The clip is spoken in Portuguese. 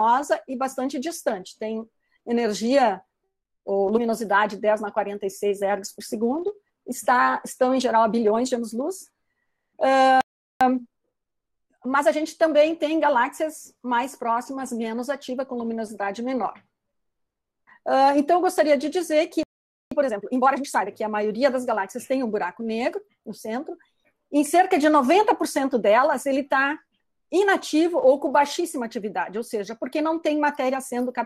luminosa e bastante distante. Tem energia ou luminosidade 10 na 46 ergs por segundo, está, estão em geral a bilhões de anos-luz. Uh, mas a gente também tem galáxias mais próximas, menos ativas, com luminosidade menor. Uh, então, eu gostaria de dizer que, por exemplo, embora a gente saiba que a maioria das galáxias tem um buraco negro no centro, em cerca de 90% delas ele está inativo ou com baixíssima atividade, ou seja, porque não tem matéria sendo